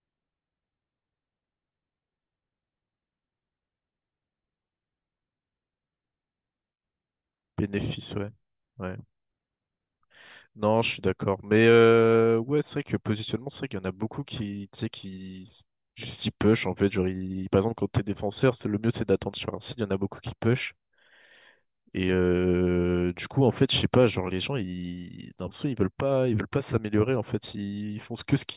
Bénéfice, ouais. Ouais. Non, je suis d'accord. Mais euh, ouais, c'est vrai que positionnement, c'est vrai qu'il y en a beaucoup qui, tu sais, qui s- juste ils push en fait. Genre, ils- par exemple, quand t'es défenseur, c'est le mieux, c'est d'attendre sur un site. Il y en a beaucoup qui push. Et euh, du coup, en fait, je sais pas, genre les gens, ils, d'un coup, ils veulent pas, ils veulent pas s'améliorer. En fait, ils, ils font que ce